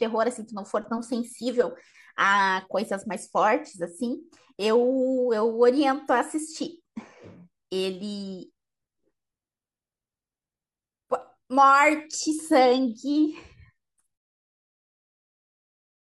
terror, assim, tu não for tão sensível a coisas mais fortes, assim, eu, eu oriento a assistir. Ele... Morte, sangue... é,